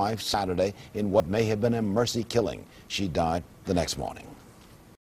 wife Saturday in what may have been a mercy killing. She died the next morning.